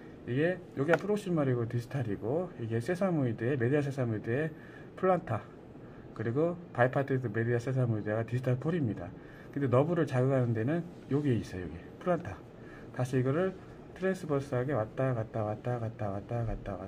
이게 여기가 프로시말이고 디지털이고 이게 세사무이드의 메디아 세사무이드의 플란타 그리고 바이파트에서메디아 세사모 의자가 디지털 폴입니다. 근데 너브를 자극하는 데는 여기에 있어요. 여기 플란타. 다시 이거를 트랜스버스하게 왔다 갔다 왔다 갔다 왔다 갔다